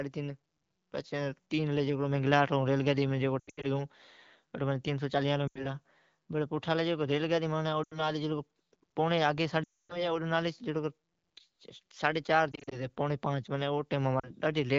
تین ھلی ھی، تو مین گلا، منین ٹکیٹ ساڈھی تینا سوام مللا۔ ساڈھی او ڈن ساڈھی چار ھتی گلی۔ او ڈن ڈاڈھی